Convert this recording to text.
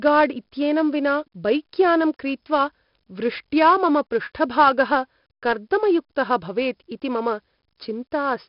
इत्येनं विना बैक्यानं क्रीत्वा, वृष्ट्या मम पृष्ठभागः कर्दमयुक्तः भवेत् इति मम चिन्ता अस्ति।